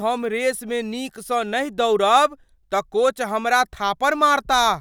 हम रेसमे नीकसँ नहि दौड़ब तऽ कोच हमरा थापड़ मारताह।